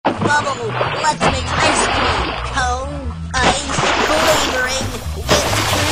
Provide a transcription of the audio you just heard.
bubble. Let's make ice cream. Cone, ice, flavoring, whipped